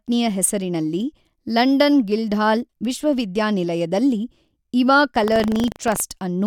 ಪತ್ನಿಯ ಹೆಸರಿನಲ್ಲಿ London Guildhall ವಿಶ್ವವಿದ್ಯಾನಿಲಯದಲ್ಲಿ ಇವಾ ಕಲರ್ನಿ ಟ್ರಸ್ಟ್ ಅನ್ನು